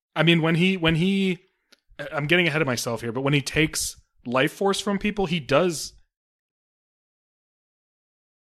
I mean when he when he I'm getting ahead of myself here, but when he takes life force from people, he does like shoot out tendrils